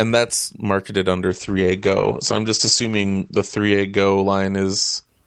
and that's marketed under 3A Go. So I'm just assuming the 3A Go line is